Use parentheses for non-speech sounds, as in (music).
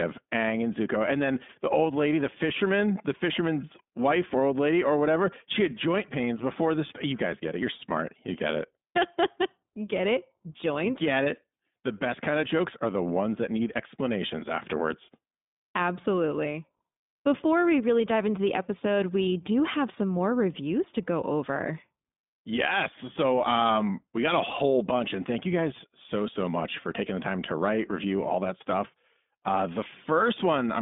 have Aang and Zuko, and then the old lady, the fisherman, the fisherman's wife or old lady or whatever. She had joint pains before this. St- you guys get it. You're smart. You get it. (laughs) get it? Joints. Get it. The best kind of jokes are the ones that need explanations afterwards. Absolutely. Before we really dive into the episode, we do have some more reviews to go over. Yes. So um, we got a whole bunch, and thank you guys so, so much for taking the time to write, review, all that stuff. Uh, the first one I'm